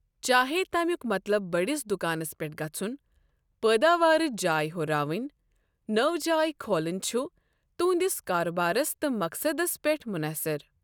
چاہے تمِیُک مَطلَب بٔڈِس دُکانَس پٮ۪ٹھ گَژُھن، پٲداوارٕچ جاے ہُراوِنۍ ، نٔو جاے کھولٕنۍ چُھ تہندِس کارٕبارَس تہٕ مَقصَدس پیٹھ منحصِر ۔